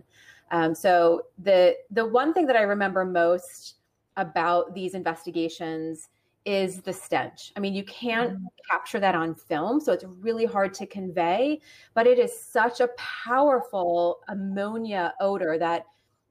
Um, so the the one thing that I remember most about these investigations is the stench. I mean, you can't mm-hmm. capture that on film, so it's really hard to convey, but it is such a powerful ammonia odor that